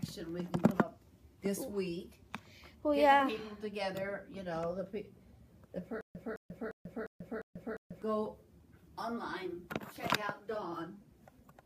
action we can come up this week. Well, Get yeah. the people together, you know, the, pe the go online, check out Don,